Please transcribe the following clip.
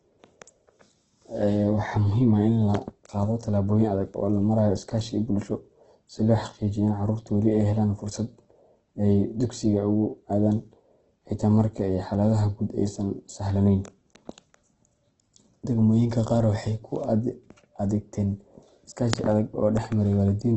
waxaa muhiim ah in la qaado tallaabooyin adag oo loo marayo iskaashi bulsho, si loo xaqiijiyo in carruurta weli ay helaan fursad ay dugsiga ugu aadaan, xitaa marka xaaladaha guud aysan sahlanayn. Degmooyinka qaar waxay u adeegteen iskaashi adag oo dhexmaray waalidiinta,